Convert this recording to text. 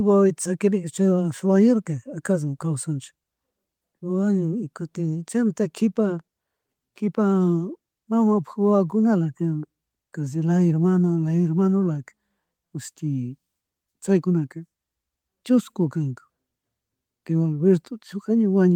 wawito shakirin chay wawaka wañurka akasho kawanchu, wañun, y kutin chaymuntak kipa, kipa mamapuk wawakunala kana, kashi imashuti chaykunaka chushku kanka, Gualberto, shuja ña wañun